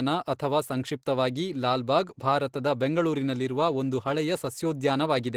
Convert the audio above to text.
ಅಥವಾ ಸಂಕ್ಷಿಪ್ತವಾಗಿ, ಲಾಲ್ಬಾಗ್ ಭಾರತದ ಬೆಂಗಳೂರಿನಲ್ಲಿರುವ ಒಂದು ಹಳೆಯ ಸಸ್ಯೋದ್ಯಾನವಾಗಿದೆ.